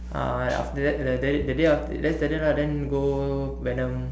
uh after that that's the day lah then go venom